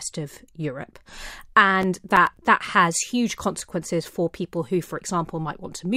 rest of Europe and that that has huge consequences for people who for example might want to